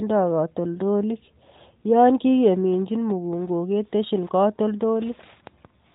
katoltolik yon kikeminjin mukunkok ketesyin katoltolik.